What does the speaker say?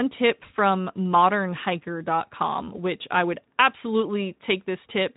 tip from modernhiker.com, which I would absolutely take this tip